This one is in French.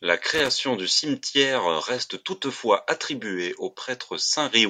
La création du cimetière reste toutefois attribuée au prêtre saint